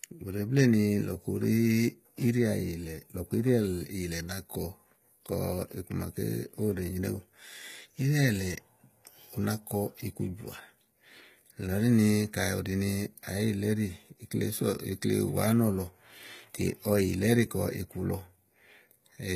Bùɖe bléè ni lɔ̀ku ɖí íɖìàyìlɛ lɔ̀ku íɖìàyìlɛ na kɔ, kɔ iku maké ówo ɖèe nyréwu íɖìàyìlɛ, u na kɔ ikujɔ̀à nìlɔ ɖínì kayi ù ɖini àá yilɛ íɖì ikle èé sɔ, ikle wàa ánɔ̀lɔ tè ɔwɔ yìlɛ̀ íɖì kɔ iku lɔ